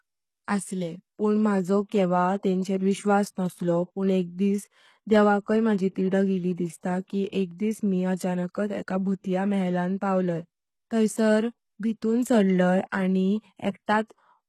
असले पण माझो कधी तेंचर विश्वास नसलो पण एकदिस देवाकय माझी तिदाक ळी दिस्ता की एकदिस मी अचानकत एका भूतिया महालन पावलो। तरी सार भयतून सारलो आणि एकतत